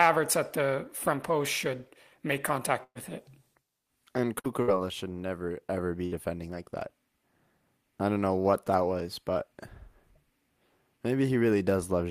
Havertz at the front post should make contact with it. And Cucurella should never ever be defending like that. I don't know what that was, but maybe he really does love